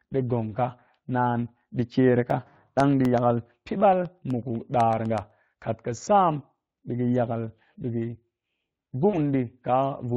ɗi ngongka naan ɗi kyer ka ɗang ɗi yakal pɨ ɓal mu ku ɗar nga, kat ƙɨ sam ɓe ƙɨ yakal ɓe ƙɨ vun ɗii ka